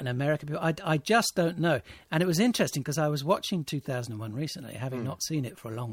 in america i, I just don't know and it was interesting because i was watching 2001 recently having mm. not seen it for a long